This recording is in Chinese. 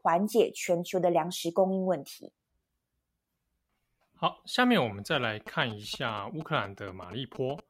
缓解全球的粮食供应问题。好，下面我们再来看一下乌克兰的马利坡。